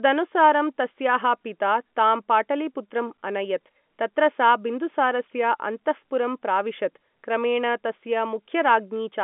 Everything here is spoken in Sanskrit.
तदनुसारं तस्याः पिता तां पाटलिपुत्रम् अनयत्, तत्र सा बिन्दुसारस्य अन्तःपुरं प्राविशत्, क्रमेण तस्य मुख्यराज्ञी